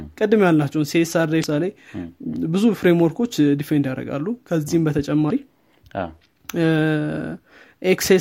ቅድም ያልናቸውን ሴሳሬፍን ለምሳሌ ብዙ ፍሬምወርኮች ዲፌንድ ያደርጋሉ ከዚህም በተጨማሪ